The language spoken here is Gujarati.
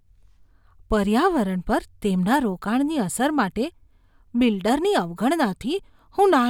પર્યાવરણ પર તેમના રોકાણની અસર માટે બિલ્ડરની અવગણનાથી હું